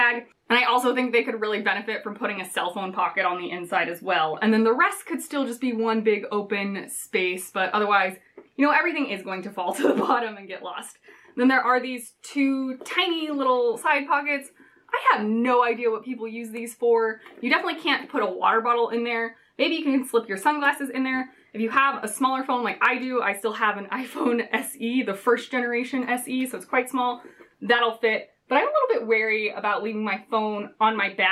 bag. And I also think they could really benefit from putting a cell phone pocket on the inside as well. And then the rest could still just be one big open space, but otherwise, you know, everything is going to fall to the bottom and get lost. Then there are these two tiny little side pockets I have no idea what people use these for. You definitely can't put a water bottle in there. Maybe you can slip your sunglasses in there. If you have a smaller phone like I do, I still have an iPhone SE, the first generation SE, so it's quite small. That'll fit. But I'm a little bit wary about leaving my phone on my back